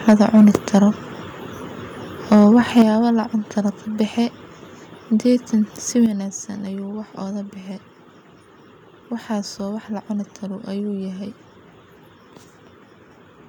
laga cuuni karo oo waax yaba la cuuni karo ka baxe, geedkan si wanaagsan ayu waax oga baxee , waaxas oo wax la cuuni karo ayu yahay .